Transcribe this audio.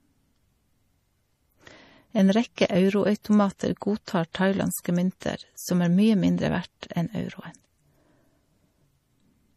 En rekke euro-automater godtar thailandske mynter , som er mye mindre verdt enn euroen.